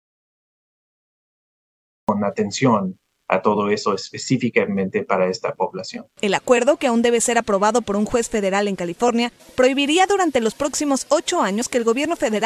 con atención a todo eso específicamente para esta población. El acuerdo, que aún debe ser aprobado por un juez federal en California, prohibiría durante los próximos ocho años que el gobierno federal